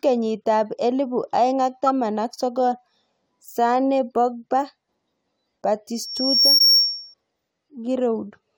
kenyit ab elipu aeng ak taman ak sokol, Sane, Pogba, Batistuta, Giroud.